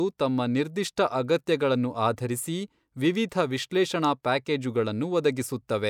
ನಿಮ್ಮ ನಿರ್ದಿಷ್ಟ ಅಗತ್ಯಗಳನ್ನು ಆಧರಿಸಿ ವಿವಿಧ ವಿಶ್ಲೇಷಣಾ ಪ್ಯಾಕೇಜುಗಳನ್ನು ಒದಗಿಸುತ್ತವೆ.